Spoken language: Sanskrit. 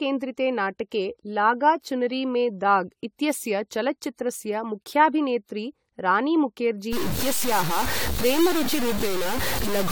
महिलाकेन्द्रिते नाटके लागा चुनरी में दाग् इत्यस्य चलच्चित्रस्य मुख्याभिनेत्री रानी मुकेर्जी इत्यस्याः प्रेमरुचिरूपेण